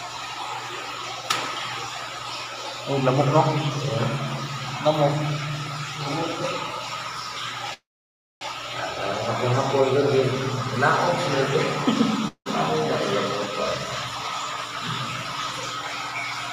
Ôi là một nó Nó một Nó một Nó một Nó một Nó Laong oh, sebagai iya,